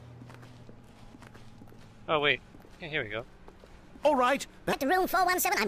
Oh, wait. Yeah, here we go. All right, back to room 417. I'm